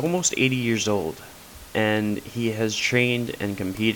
almost 80 years old and he has trained and competed